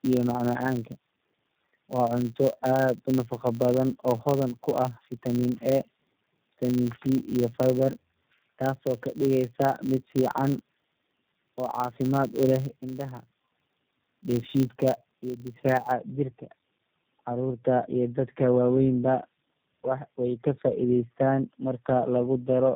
[cs ila mac macanka, waa cunto aad unafaqa badhan oo hodhan kuah vitamin A, vitamin C iyo faybar tasi oo kadigeysa mid fican oo cafimad uleh indaha, nefidka iyo difaca jirka carurta iyo dadka waweyn baa waika faideysan marka lagudaro